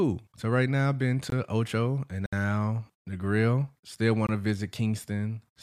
cool. So right now I've been to Ocho and now Negril. Still want to visit Kingston.